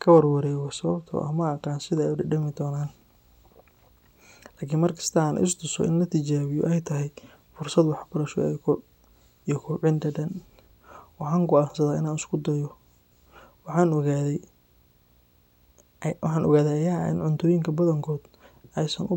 ka warwareego sababtoo ah ma aqaan sida ay u dhadhami doonaan, laakiin mar kasta oo aan is tuso in la tijaabiyo ay tahay fursad waxbarasho iyo kobcin dhadhan, waxaan go'aansadaa inaan isku dayo. Waxa aan ogaaday ayaa ah in cuntooyinka badankood aysan u